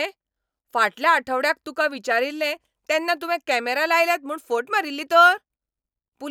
? फाटल्या आठवड्याक तुका विचारिल्लें तेन्ना तुवें कॅमरा लायल्यात म्हूण फट मारिल्ली तर? पुलीस